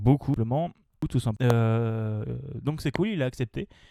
beaucoup tout simplement. donc c'est cool, il a accepté.